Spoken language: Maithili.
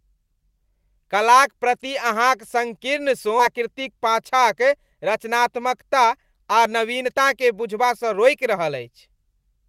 कलाक प्रति अहाँक सङ्कीर्ण सोच कलाकृतिक पाछाँक रचनात्मकता आ नवीनताकेँ बुझबासँ रोकि रहल अछि।